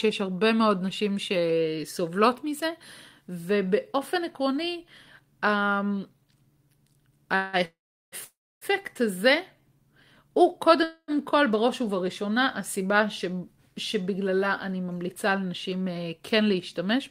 שיש הרבה מאוד נשים שסובלות מזה, ובאופן עקרוני, אמ, האפקט הזה הוא קודם כל, בראש ובראשונה, הסיבה ש... שבגללה אני ממליצה לנשים אה, כן להשתמש